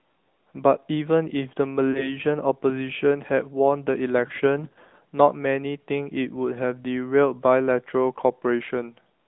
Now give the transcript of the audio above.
but even if the Malaysian opposition had won the election not many think IT would have derailed bilateral cooperation